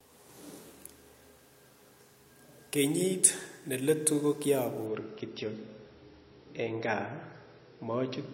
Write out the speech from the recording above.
kenyiit ne letu kokiapurii kityog en gaa machutyi